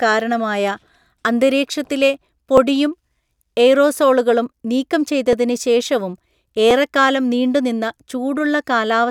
കാരണമായ അന്തരീക്ഷത്തിലെ പൊടിയും എയ്റോസോളുകളും നീക്കം ചെയ്തതിന് ശേഷവും ഏറെകാലം നീണ്ടുനിന്ന ചൂടുള്ള